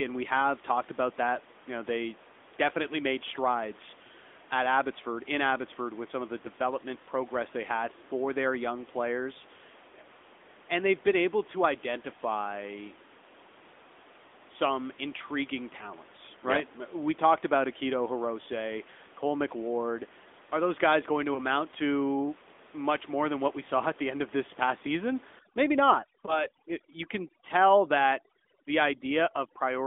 and we have talked about that. You know they definitely made strides at Abbotsford in Abbotsford with some of the development progress they had for their young players. And they've been able to identify some intriguing talents, right? Yeah. We talked about Akito Hirose, Cole McWard. Are those guys going to amount to much more than what we saw at the end of this past season? Maybe not, but you can tell that the idea of